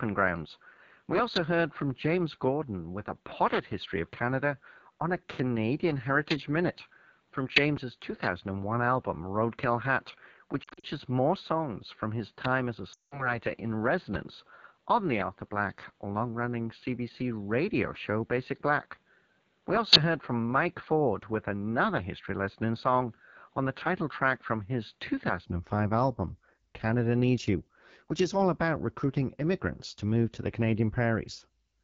Grounds. We also heard from James Gordon with a potted history of Canada on a Canadian Heritage Minute from James's 2001 album, Roadkill Hat, which features more songs from his time as a songwriter in resonance on the Arthur Black long running CBC radio show Basic Black. We also heard from Mike Ford with another history lesson in song on the title track from his 2005 album, Canada Needs You, which is all about recruiting immigrants to move to the Canadian prairies.